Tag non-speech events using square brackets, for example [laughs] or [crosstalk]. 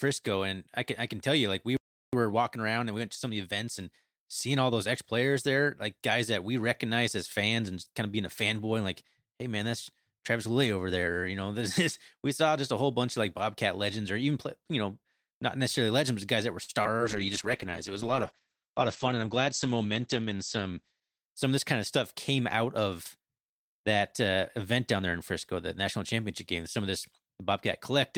Frisco, and I can I can tell you, like we were walking around and we went to some of the events and seeing all those ex players there, like guys that we recognize as fans and kind of being a fanboy, and like, hey man, that's Travis Lulay over there. Or, you know, [laughs] this is we saw just a whole bunch of like Bobcat legends or even play, you know, not necessarily legends, but guys that were stars or you just recognize. It was a lot of a lot of fun, and I'm glad some momentum and some some of this kind of stuff came out of that uh, event down there in Frisco, the national championship game. Some of this Bobcat collective,